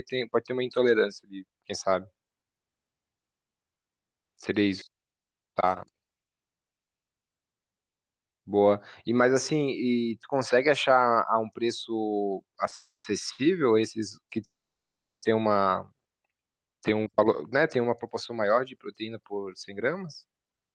tem, pode ter uma intolerância ali, quem sabe. Seria isso, tá? Boa. E mas assim, e tu consegue achar a um preço acessível esses que tem uma tem um valor, né, tem uma proporção maior de proteína por 100 gramas?